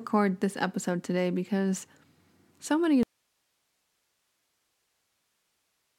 record this episode today because so many of feel